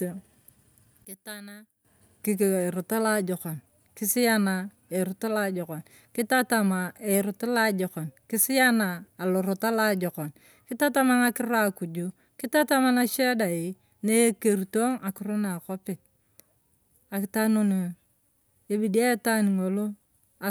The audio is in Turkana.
kitama kikee erot aloajokon kisiyaana erot a loajokon kitatam ng'akiroo akuj kitatam anachie dae neekeritaa ng'akiroo na akwaapit. Akita nunii ebidii aitwaan ng'oloo